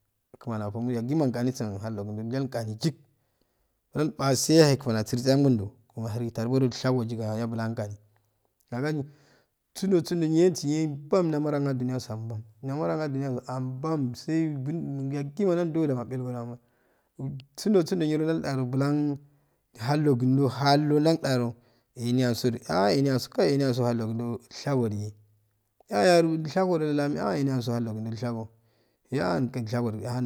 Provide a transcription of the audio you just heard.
so kmani afomo yagima ganisuso hallogun do yangani jik ndpaseyaye kmani asirise anguldolo kamin haru tarbo ilshago jiga bulanyan gani yagani sundo sundo nyensiye mbbam namereyin anduniya so ambbam yaguma ndaldat bulan hallogundlo haldollangani eni yaso ah aniyaso kayi eniyasu hollogunddo ilshago digeh ahyarogo llan ah ehiyaho hallogunddo ilshago ah llshago digohahhilshago do llah enyah hallogunato ilshago ah illando dagi kmani ahaam